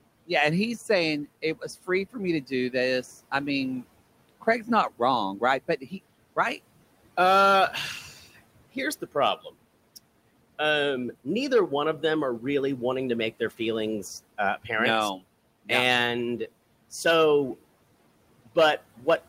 Yeah, and he's saying it was free for me to do this. I mean, Craig's not wrong, right? But he right? Uh here's the problem. Um neither one of them are really wanting to make their feelings uh apparent. No. Yeah. And so but what